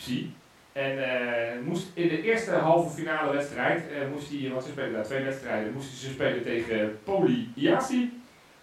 Sepsi. En eh, moest in de eerste halve finale wedstrijd, eh, moest hij, want ze spelen daar twee wedstrijden, moesten ze spelen tegen Poli Iasi.